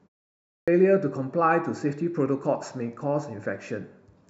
failure to comply to safety protocols may cause infection